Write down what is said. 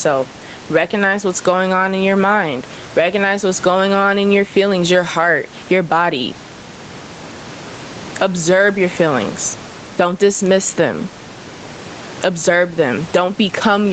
yourself. Recognize what's going on in your mind. Recognize what's going on in your feelings, your heart, your body. Observe your feelings. Don't dismiss them. Observe them. Don't become